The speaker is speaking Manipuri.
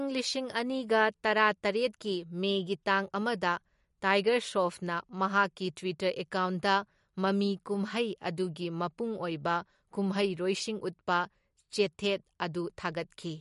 ꯂꯤꯁꯤꯡ ꯑꯅꯤꯒ ꯇꯔꯥꯇꯔꯦꯠꯀꯤ ꯃꯦꯒꯤ ꯇꯥꯡ ꯑꯃꯗ, ꯇꯥꯏꯒꯔ ꯁ꯭ꯔꯣꯐꯅ ꯃꯍꯥꯛꯀꯤ ꯇ꯭ꯋꯤꯇꯔ ꯑꯦꯀꯥꯎꯟꯠꯗ ꯃꯃꯤ ꯀꯨꯝꯍꯩ ꯑꯗꯨꯒꯤ ꯃꯄꯨꯡ ꯑꯣꯏꯕ ꯀꯨꯝꯍꯩꯔꯣꯏꯁꯤꯡ ꯎꯠꯄ ꯆꯦꯊꯦꯠ ꯑꯗꯨ ꯊꯥꯒꯠꯈꯤ꯫